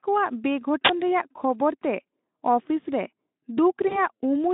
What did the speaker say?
ᱠᱚᱣᱟᱜ ᱵᱮᱜᱷᱚᱴᱚᱱ ᱨᱮᱭᱟᱜ ᱠᱷᱚᱵᱚᱨᱛᱮ ᱟᱯᱷᱤᱥ ᱨᱮ ᱫᱩᱠᱷ ᱨᱮᱭᱟᱜ ᱩᱢᱩᱞ